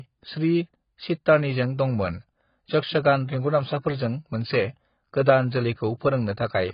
श्री चित्तानीजों दंमोन, यक्षगान रिंगुदामसाफोरजों मोनसे गोदान जोलैखौ फोरोंनो थाखाय